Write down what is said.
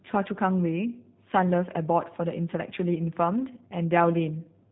Choa Chu Kang Way Sunlove Abode for the Intellectually Infirmed and Dell Lane